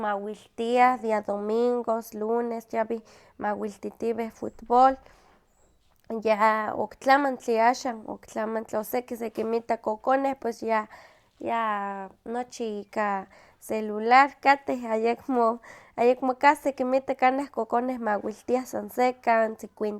mawiltiah dia domingos, lunes, yawih mawiltitiwih futbol, ya oktlamantli axan, oktlamantli, o seki sekinmita kokoneh pues ya ya nochi ika celular kateh ayakmo casi sekinmita kokoneh mawiltiah san sekan,